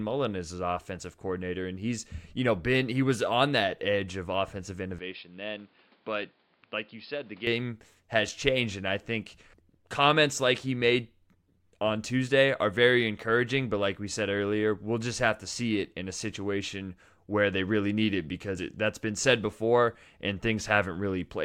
Mullen as his offensive coordinator, and he's you know been he was on that edge of offensive innovation then, but like you said, the game has changed, and I think comments like he made on Tuesday are very encouraging, but like we said earlier, we'll just have to see it in a situation where they really need it because it, that's been said before and things haven't really played